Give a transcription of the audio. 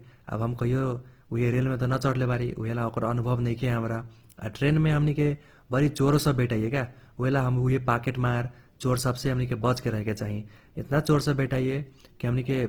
। आब हम कहियो उइहे रेलमे त न चढ़्ले बारी उइहेला ओकर अनुभव नैखे हम्रा । आ ट्रैनमे हमनीके बरी चोरो सब भेटाइये का, उइहेला हम उइहे पाकेट मार चोर सबसे हमनीके बचके रहेके चाही । एतना चोर सब भेटाइये कि हमनीके